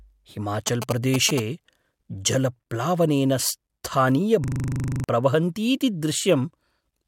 हिमाचल्प्रदेशे जलप्लावनेन स्थानीयभवनानि प्रवहन्तीति दृश्यम्